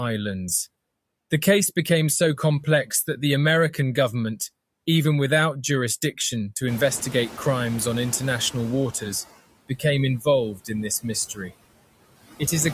islands. The case became so complex that the American government, even without jurisdiction to investigate crimes on international waters, became involved in this mystery. It is a